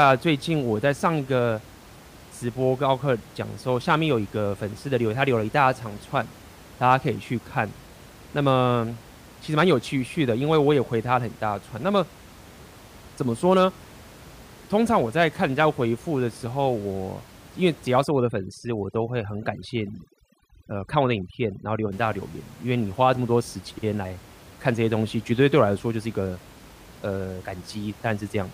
最近我在上一个直播跟奥克讲的时候，下面有一个粉丝的留言，他留了一大长串。大家可以去看，那么其实蛮有趣趣的，因为我也回他很大串。那么怎么说呢？通常我在看人家回复的时候，我因为只要是我的粉丝，我都会很感谢你。呃，看我的影片，然后留很大留言，因为你花了这么多时间来看这些东西，绝对对我来说就是一个呃感激，当然是这样